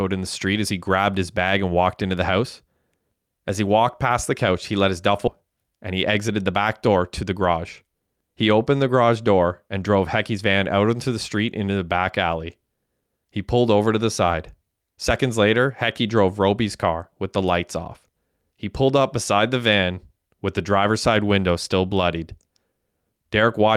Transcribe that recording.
in the street as he grabbed his bag and walked into the house. As he walked past the couch, he let his duffel and he exited the back door to the garage. He opened the garage door and drove Hecky's van out into the street into the back alley. He pulled over to the side. Seconds later, Hecky drove Roby's car with the lights off. He pulled up beside the van with the driver's side window still bloodied. Derek watched